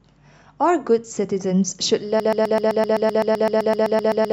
all good citizens should learn